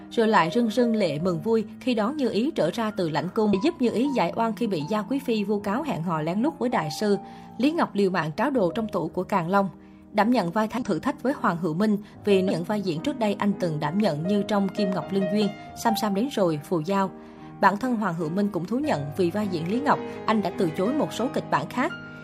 rồi lại rưng rưng lệ mừng vui khi đón Như Ý trở ra từ lãnh cung. Để giúp Như Ý giải oan khi bị Gia Quý Phi vu cáo hẹn hò lén lút với đại sư, Lý Ngọc liều mạng tráo đồ trong tủ của Càng Long. Đảm nhận vai thái thử thách với Hoàng Hữu Minh vì những vai diễn trước đây anh từng đảm nhận như trong Kim Ngọc Lương Duyên, Sam Sam đến rồi, Phù Giao. Bản thân Hoàng Hữu Minh cũng thú nhận vì vai diễn Lý Ngọc, anh đã từ chối một số kịch bản khác.